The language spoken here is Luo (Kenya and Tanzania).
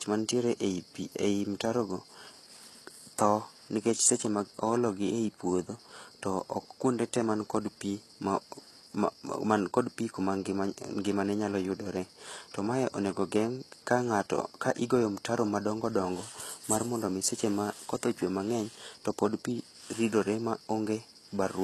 mantie e pii, ei mtaro go tho nikech seche ma oologi e puodho to ok kuonde tee man kod pii ma, man kod pii man gi ngimane nyalo yudore to mae onego ogeng ka ngato ,ka igoyo mtaro madongo dongo mar mondo omi seche ma koth ochwe mangeny to pod pii ridore maonge barruok